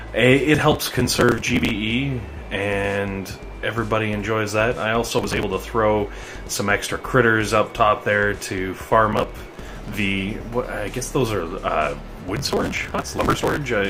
it helps conserve GBE, and everybody enjoys that. I also was able to throw some extra critters up top there to farm up the. I guess those are uh, wood storage huts, lumber storage. I,